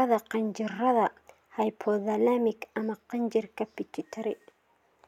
qanjidhada hypothalamic ama qanjirka pituitary.